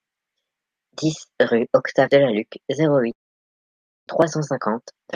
dix rue Octave Delalucque, zéro huit, trois cent cinquante,